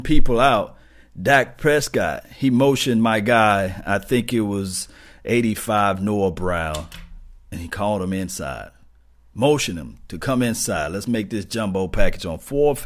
people out, Dak Prescott, he motioned my guy, I think it was 85 Noah Brown, and he called him inside. Motioned him to come inside. Let's make this jumbo package on fourth